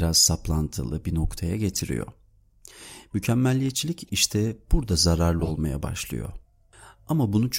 biraz saplantılı bir noktaya getiriyor. Mükemmelliyetçilik işte burada zararlı olmaya başlıyor. Ama bunu